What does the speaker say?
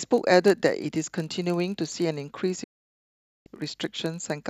Facebook added that it is continuing to see an increase restrictions and